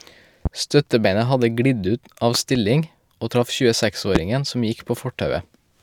Støttebeinet hadde glidd ut av stilling, og traff 26-åringen som gikk på fortauet.